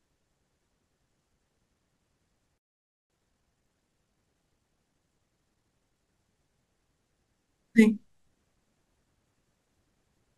Sim.